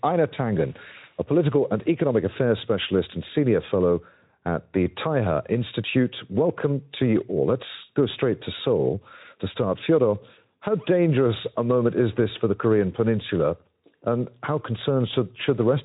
Einar Tangen, a political and economic affairs specialist and senior fellow at the Taihe Institute. Welcome to you all. Let's go straight to Seoul to start. Fyodor, how dangerous a moment is this for the Korean Peninsula, and how concerned should, should the rest